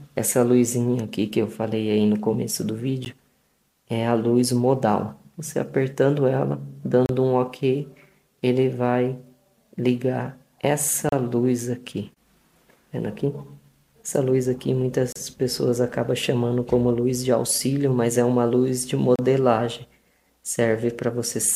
essa luzinha aqui que eu falei aí no começo do vídeo, é a luz modal. Você apertando ela, dando um OK, ele vai ligar essa luz aqui. Vendo aqui? Essa luz aqui muitas pessoas acabam chamando como luz de auxílio, mas é uma luz de modelagem. Serve para você